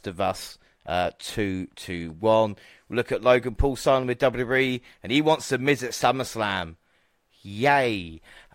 of us uh, 2 to 1. We look at Logan Paul signing with WWE, and he wants to miss at SummerSlam. Yay.